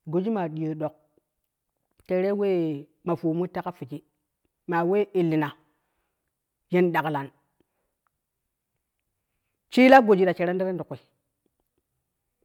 goji ma deyo dok tare we ma fowon mu tega feyi, ma we clina yin dakla shela goji ta sheron tei ti ku,